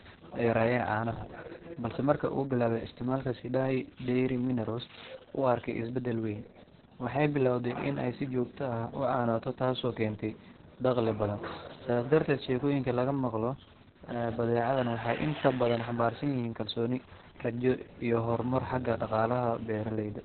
yaraayeen caanaha, balse markii uu bilaabay isticmaalka Sidai Dairy Mineral s, uu arkay isbeddel weyn—waxay bilowday in ay si joogto ah u caanooto, taasoo keentay dakhli badan. Sidaas darteed, sheekooyinka laga maqlo badeecadan waxay inta badan xambaarsan yihiin kalsooni, rajo, iyo horumar xagga dhaqaalaha beeraleyda.